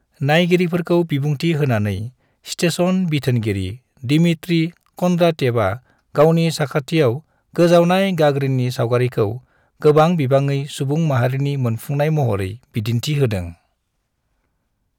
नायगिरिफोरखौ बिबुंथि होनानै, स्टेशन बिथोनगिरि दिमित्री कन्द्रात्येभआ गावनि साखाथियाव गोजावनाय गागरिननि सावगारिखौ गोबां बिबाङै सुबुं माहारिनि मोनफुंनाय महरै बिदिन्थि होदों ।